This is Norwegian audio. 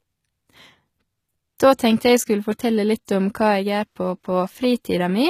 Da tenkte jeg jeg skulle fortelle litt om hva jeg gjør på på fritida mi.